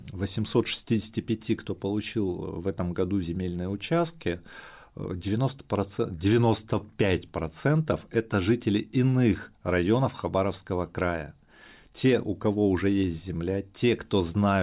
865, кто получил э, в этом году земельные участки, 90%, э, 95% это жители иных районов Хабаровского края. Те, у кого уже есть земля, те, кто знают,